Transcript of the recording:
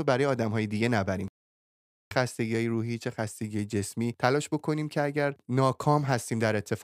برای آدم های دیگه نبریم خستگی های روحی چه خستگی جسمی تلاش بکنیم که اگر ناکام هستیم در